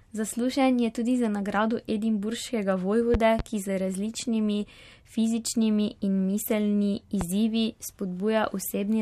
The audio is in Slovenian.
Zaslužen je tudi za Nagrado edinburškega vojvode, ki z različnimi fizičnimi in miselni izzivi spodbuja osebni